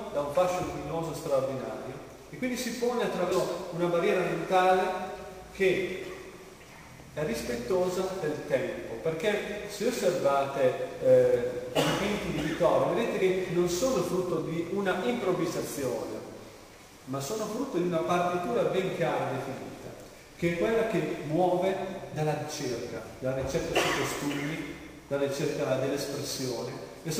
da un fascio luminoso straordinario e quindi si pone attraverso una barriera mentale che è rispettosa del tempo, perché se osservate eh, i dipinti di Vittorio vedete che non sono frutto di una improvvisazione, ma sono frutto di una partitura ben chiara e definita, che è quella che muove dalla ricerca, dalla ricerca sui costumi, dalla ricerca dell'espressione e